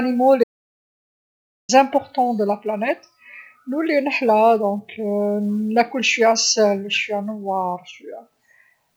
زانيمو لي زانبوختون دو لا بلانيت. نولي نحله دونك نأكل شويه عسل شويه نوار شوية،